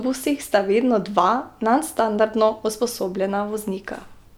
avtobusih sta vedno dva nadstandardno usposobljena voznika.